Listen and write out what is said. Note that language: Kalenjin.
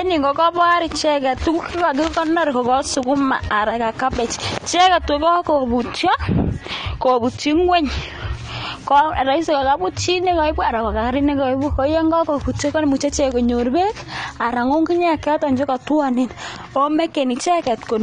ni kokobor icheket tuguk chekakikonor kokasukuma anan ko kebich, icheket kokakobutyo kobutyi ngweny koroisi kobutyi chi nekoibu anan ko karit nekoibu koyon kakubutyo komuche ichek konyor beek anan ko ng'ung'unyek chotok chekotwonen koyoe icheket